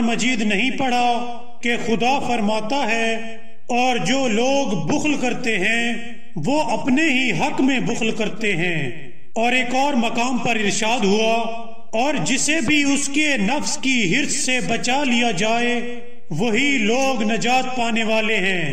مجید نہیں پڑھا کہ خدا فرماتا ہے اور جو لوگ بخل کرتے ہیں وہ اپنے ہی حق میں بخل کرتے ہیں اور ایک اور مقام پر ارشاد ہوا اور جسے بھی اس کے نفس کی ہرس سے بچا لیا جائے وہی لوگ نجات پانے والے ہیں